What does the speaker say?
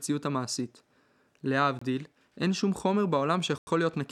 במציאות המעשית. להבדיל, אין שום חומר בעולם שיכול להיות נקי